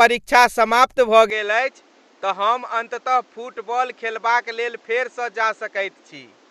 परीक्षा समाप्त भऽ गेल अछि त हम अन्ततः फुटबॉल खेलबाक लेल फेरसँ जा सकैत छी।